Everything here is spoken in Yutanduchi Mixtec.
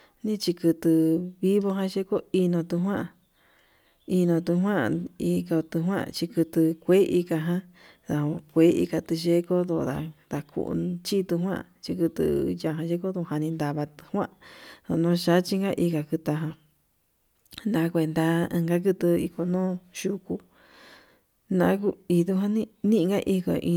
nichitu vivojan chikuu, ino tuu njuan inotukuan indotu kuan chikutu kue ika ndau kue ikatu ye'í yondo ndorna nakun chituu ndujuan ndikutu ña'a ndiko niyavatu njuan, nonnoyachi inka kuta'á na kuenta akituu inkuu nuu chuku anduu indomi inka indo